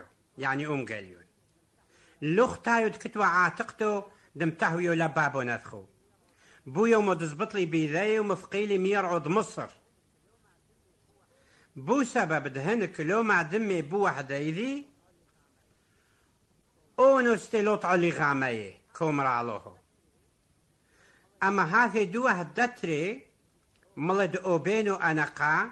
يعني أم قليون لوختا يدكتو عاتقتو دمتهو يولا بابو نذخو بو يوم دزبطلي لي ومفقيلي ميرعود مصر بو سبب دهنك لو ما دمي بو إذي علی لطع کوم را علوه أما هذه دوه دتري ملد أوبينو أنقا